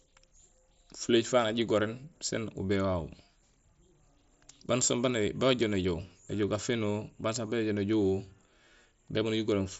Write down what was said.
fulééj faa nak jigoréén sen ubéé wawu banusaan baan joon néjoow, éjoow gaféén ó bééy joo néjoow ó, bemunduum jigoréén